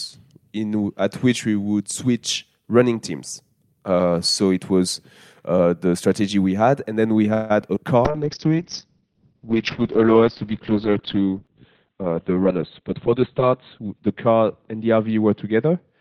in at which we would switch running teams. Uh, so it was uh, the strategy we had, and then we had a car next to it, which would allow us to be closer to uh, the runners. But for the start, the car and the RV were together